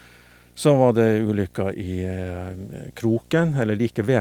Så var det ei ulykke i Kroken eller like ved